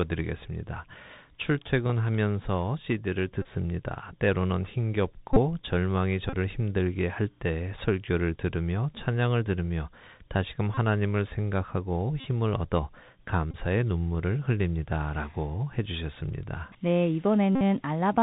읽어드리겠습니다. 출퇴근하면서 CD를 듣습니다. 때로는 힘겹고 절망이 저를 힘들게 할 때 설교를 들으며 찬양을 들으며 다시금 하나님을 생각하고 힘을 얻어 감사의 눈물을 흘립니다라고 해주셨습니다. 네, 이번에는